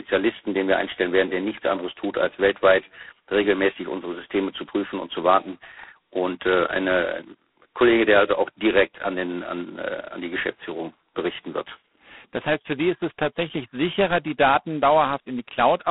Spezialisten, den wir einstellen werden, der nichts anderes tut, als weltweit regelmäßig unsere Systeme zu prüfen und zu warten. Und äh, eine, ein Kollege, der also auch direkt an, den, an, äh, an die Geschäftsführung berichten wird. Das heißt, für Sie ist es tatsächlich sicherer, die Daten dauerhaft in die Cloud